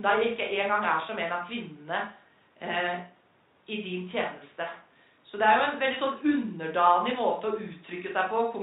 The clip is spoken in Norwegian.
jeg ikke engang er som en av kvinnene eh, i din tjeneste. Så det er jo en veldig sånn underdanig måte å uttrykke seg på og